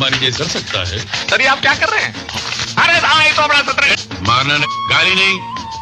हमारी जैसी कर सकता है सर आप क्या कर रहे हैं अरे हाँ, तो बड़ा मारना गाली नहीं